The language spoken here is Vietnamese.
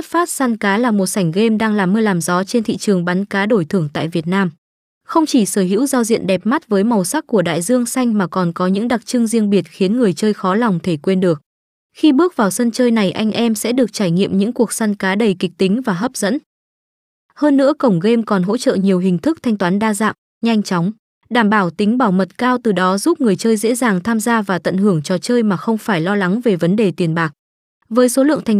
Phát Săn Cá là một sảnh game đang làm mưa làm gió trên thị trường bắn cá đổi thưởng tại Việt Nam. Không chỉ sở hữu giao diện đẹp mắt với màu sắc của đại dương xanh mà còn có những đặc trưng riêng biệt khiến người chơi khó lòng thể quên được. Khi bước vào sân chơi này anh em sẽ được trải nghiệm những cuộc săn cá đầy kịch tính và hấp dẫn. Hơn nữa cổng game còn hỗ trợ nhiều hình thức thanh toán đa dạng, nhanh chóng, đảm bảo tính bảo mật cao từ đó giúp người chơi dễ dàng tham gia và tận hưởng trò chơi mà không phải lo lắng về vấn đề tiền bạc. Với số lượng thành